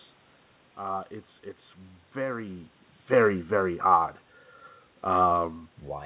Uh, it's it's very very very odd. Um, Wild.